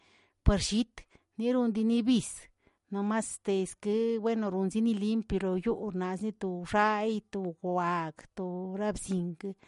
par llit nieron dinibiz nomaste eske buenonzinimil pero yoonan to xay wag to rabzingə